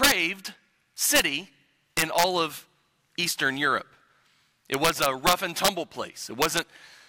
depraved city in all of Eastern Europe. It was a rough and tumble place. It wasn't,